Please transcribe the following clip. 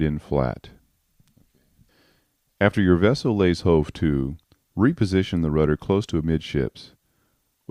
in flat. After your vessel lays hove to, reposition the rudder close to amidships,